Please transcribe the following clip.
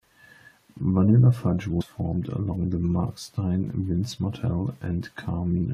Vanilla Fudge was formed along with Mark Stein, Vince Martell, and Carmine